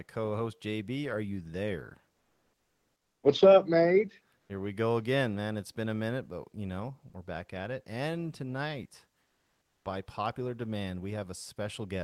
co-host JB. Are you there? What's up, mate? Here we go again, man. It's been a minute, but you know we're back at it. And tonight, by popular demand, we have a special